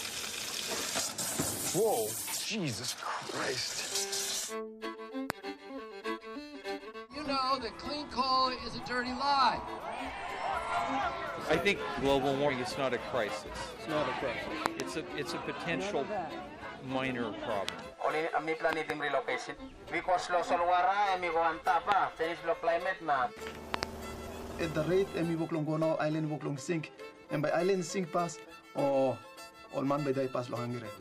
Whoa, Jesus Christ. You know that clean coal is a dirty lie. I think global warming is not a crisis. It's not a crisis. It's a, it's a potential minor problem. Only a mid-planet relocation. Because lo solwara, amigo tapa change lo climate na at the rate emi buklong island woklong sink and by island sink pass oh Money,